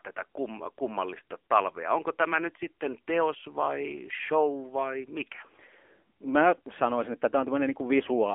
tätä kum, kummallista talvea? Onko tämä nyt sitten teos vai show vai mikä? mä sanoisin, että tämä on tämmöinen niin visuaalinen